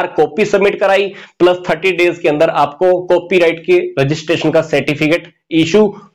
copy submit कराई plus thirty days के अंदर आपको कॉपीराइट के रजिस्ट्रेशन का सर्टिफिकेट इशू